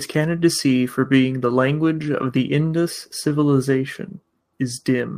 candidacy for being the language of the Indus Civilization is dim.